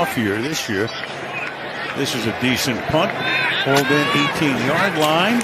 off year this year. This is a decent punt. Pulled in 18-yard line.